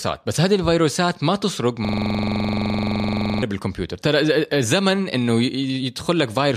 بس هذه الفيروسات ما تسرق الكمبيوتر ترى زمن انه يدخل لك فيروس